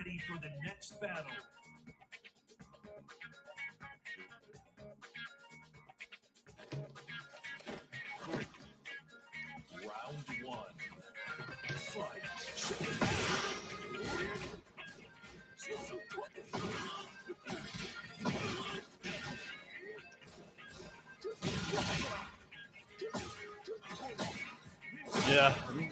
ready for the next battle. Round one. Yeah,